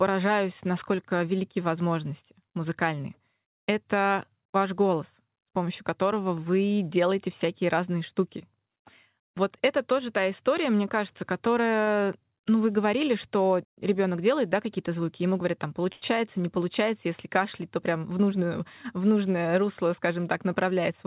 поражаюсь, насколько велики возможности музыкальные. Это ваш голос, с помощью которого вы делаете всякие разные штуки. Вот это тоже та история, мне кажется, которая ну, вы говорили, что ребенок делает, да, какие-то звуки, ему говорят, там, получается, не получается, если кашляет, то прям в, нужную, в нужное русло, скажем так, направляет свой